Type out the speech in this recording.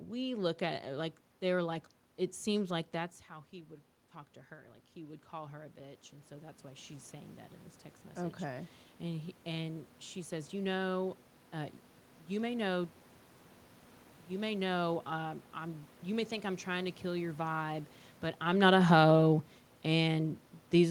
we look at uh, like they are like it seems like that's how he would talk to her like he would call her a bitch and so that's why she's saying that in this text message okay and he, and she says you know uh, you may know you may know um, i'm you may think i'm trying to kill your vibe but i'm not a hoe and these